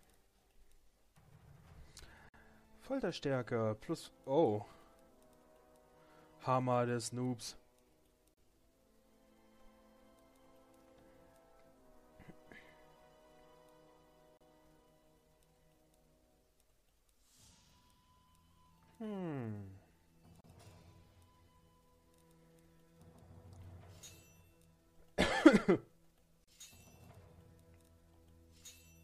Folterstärke plus... Oh. Hammer des Noobs. Hm.